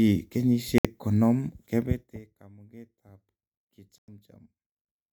kenyisieg konom, kepete kamuget ab kechamjam